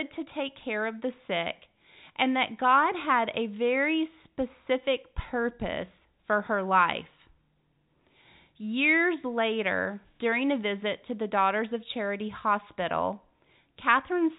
to take care of the sick and that God had a very specific purpose for her life. Years later, during a visit to the Daughters of Charity Hospital, Catherine